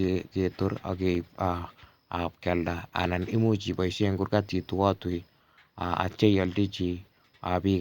ketor ak keip ip kealda anan imuch ipoishe eng' kurgat ituiatui tetya ialdachi piik